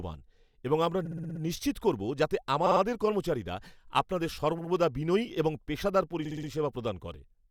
এবং আমরা নিশ্চিত করবো যাতে আমাদের কর্মচারীরা আপনাদের সর্বদা বিনয়ী এবং পেশাদার পরিষেবা প্রদান করে।